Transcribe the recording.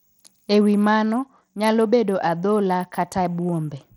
E wi mano, nyalo bedo adhola kata buombe.